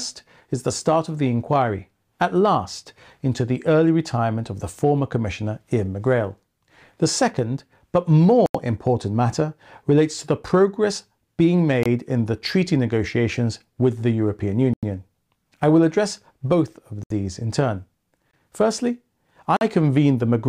is the start of the inquiry, at last, into the early retirement of the former Commissioner Ian McGrail. The second, but more important matter, relates to the progress being made in the treaty negotiations with the European Union. I will address both of these in turn. Firstly, I convened the